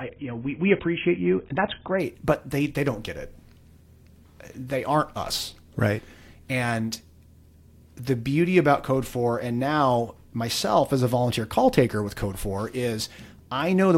I, you know, we, we appreciate you, and that's great, but they they don't get it. They aren't us, right? And the beauty about Code Four, and now myself as a volunteer call taker with Code Four is, I know that